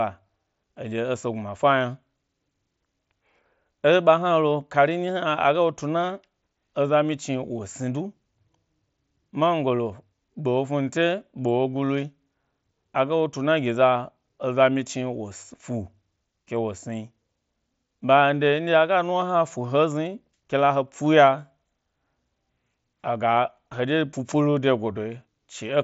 dye ese gnuma fa yna. Eɓa hnalo kari nyi hna agawo tuna eza myi chni wo sni du, mangolo be wo fnunte, ɓe wo guhe, aga wo tuna giza eza myi chni wo si, wo fu, ke wo sni, b nde nɗye aga nuwna hna fu he ‘zni kela he pu ya, aga hedye pu pulu de godoyi chi